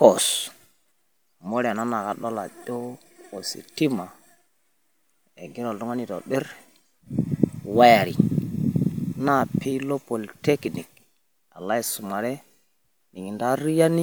course amu ore ena naa kadol ajo ositima egira oltung'ani aitobirr wirering. Naa pee ilo Polytechnic alo aisumare pee kintaarriani